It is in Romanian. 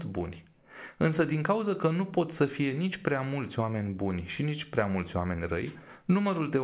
buni. Însă din cauza că nu pot să fie nici prea mulți oameni buni și nici prea mulți oameni răi, numărul de